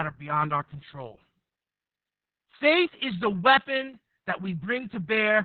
are beyond our control. Faith is the weapon that we bring to bear